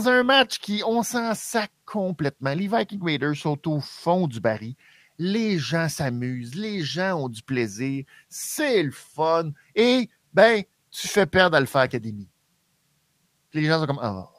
un match qui, on s'en sac complètement, les Viking Raiders sont au fond du baril. Les gens s'amusent, les gens ont du plaisir, c'est le fun. Et, ben, tu fais perdre Alpha Academy. Les gens sont comme, oh.